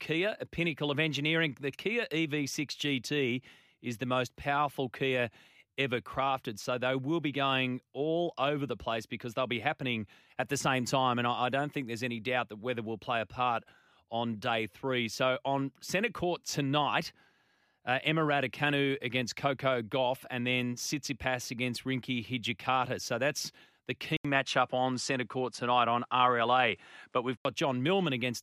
Kia, a pinnacle of engineering. The Kia EV6 GT is the most powerful Kia ever crafted. So they will be going all over the place because they'll be happening at the same time. And I, I don't think there's any doubt that weather will play a part on day three. So on centre court tonight, uh, Emma Raducanu against Coco Gauff, and then Pass against Rinky Hijikata. So that's the key matchup on centre court tonight on RLA. But we've got John Millman against